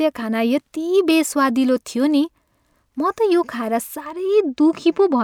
खाना यति बेस्वादिलो थियो नि म त यो खाएर सारै दुखी पो